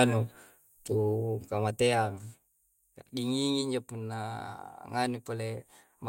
anu tu kamataeang. A'dingingi njo punna nganui pole, punna